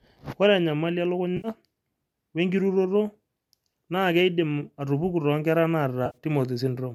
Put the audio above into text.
Ore enyamali elukunya o wenkirutoto naa keidim atupuku toonkera naata Timothy syndrome.